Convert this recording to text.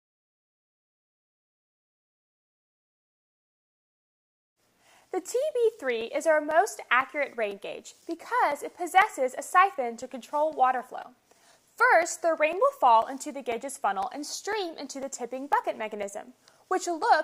The TB3 is our most accurate rain gauge because it possesses a siphon to control water flow. First, the rain will fall into the gauge's funnel and stream into the tipping bucket mechanism, which looks